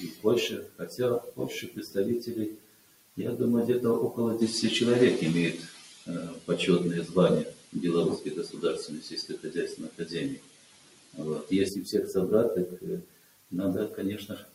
и в Польше, хотя в Польше представителей, я думаю, где-то около 10 человек имеют э, почетное звание Белорусской государственной сельскохозяйственной академии. Вот. Если всех собрать, так э, надо, конечно,